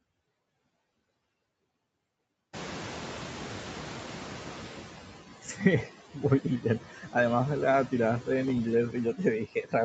Sí, muy bien. Además me la tiraste en inglés y yo te dije dragón